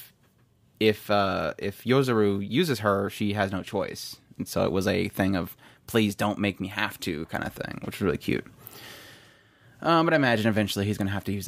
if uh, if Yozuru uses her, she has no choice. And so it was a thing of please don't make me have to kind of thing, which was really cute. Um, but I imagine eventually he's going to have to use